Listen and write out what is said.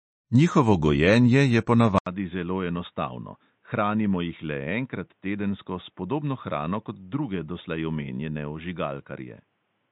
Njihovo gojenje je ponavadi zelo enostavno; hranimo jih le enkrat tedensko s podobno hrano kot druge doslej omenjene ožigalkarje.